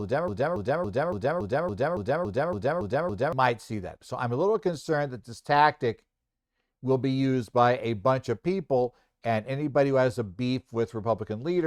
might see that. So I'm a little concerned that this tactic will be used by a bunch of people and anybody who has a beef with Republican